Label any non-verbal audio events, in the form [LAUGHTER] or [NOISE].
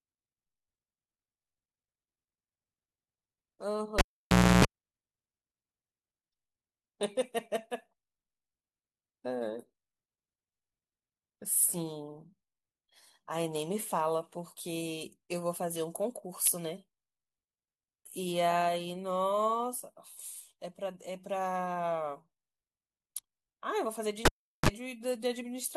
aham. [LAUGHS] É, Sim. Aí nem me fala, porque eu vou fazer um concurso, né? E aí, nossa, é pra, é pra... Ah, eu vou fazer de médio e de, de administração,